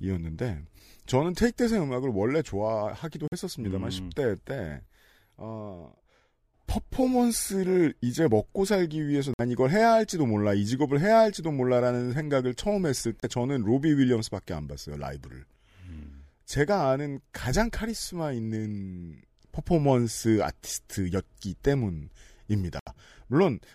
저는 테이크댓의 음악을 원래 좋아하기도 했었습니다만 음. 10대 때 어, 퍼포먼스를 이제 먹고 살기 위해서 난 이걸 해야 할지도 몰라, 이 직업을 해야 할지도 몰라라는 생각을 처음 했을 때 저는 로비 윌리엄스밖에 안 봤어요, 라이브를. 제가 아는 가장 카리스마 있는 퍼포먼스 아티스트였기 때문입니다. 물론